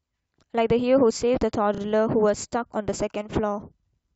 like the hero who saved a toddler who was stuck on the second floor